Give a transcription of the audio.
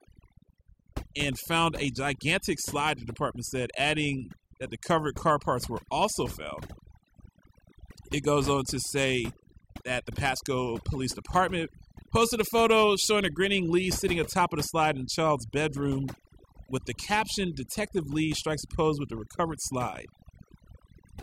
and found a gigantic slide, the department said, adding that the covered car parts were also found. It goes on to say that the Pasco Police Department posted a photo showing a grinning Lee sitting atop of the slide in the child's bedroom with the caption Detective Lee strikes a pose with the recovered slide.